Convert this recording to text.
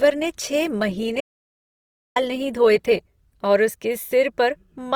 ने छह महीने बाल नहीं धोए थे और उसके सिर पर